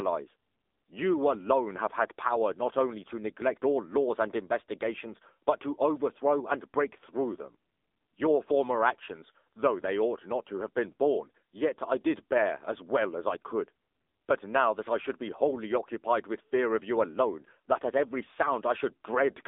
allies. You alone have had power not only to neglect all laws and investigations, but to overthrow and break through them. Your former actions, though they ought not to have been borne, yet I did bear as well as I could. But now that I should be wholly occupied with fear of you alone, that at every sound I should dread